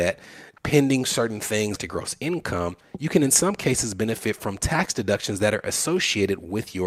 debt, pending certain things gross income, you can in some cases benefit from tax deductions that are associated with your